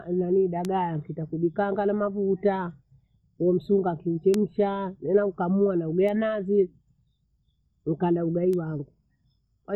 nanii dagaa thita kujikaanga na mafuta. We msunga akimchemshaa dela ukamue wanaugea nazi ukanda ugayi avo.